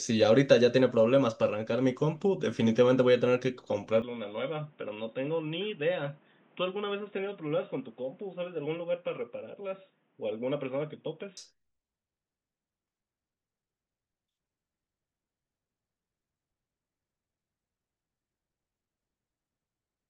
si ahorita ya tiene problemas para arrancar mi compu, definitivamente voy a tener que comprarle una nueva, pero no tengo ni idea. ¿Tú alguna vez has tenido problemas con tu compu? ¿Sabes de algún lugar para repararlas? ¿O alguna persona que topes?